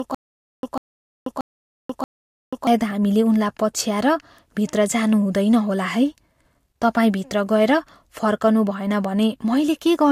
सायद हामीले उनलाई पछ्याएर भित्र जानु हुँदैन होला है। तपाईँ भित्र गएर फर्कुनभएन भने मैले के